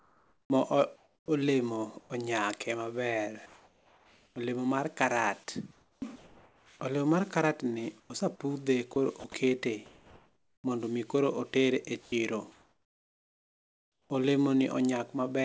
ma olemo onyake maber. Olemo mar karat. Olemo mar karat ni osepudho koro okete mondo mi koro otere e chiro. Olemo ni onyak maber